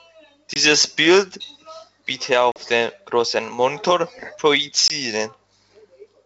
Dieses Bild bitte auf den großen Monitor projizieren.